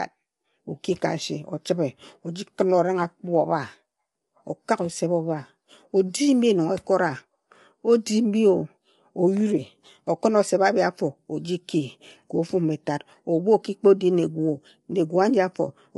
o ki ka nsi, ochibhe o ji khin orang aku obha, okak oseb obha, o di mbi nong ekora. O di mbi oyuri, o khin oseb abhi afo o ji ki. Ka ofu mbitat, Ebhu o ki kpo di na egu o, na egu aji afo,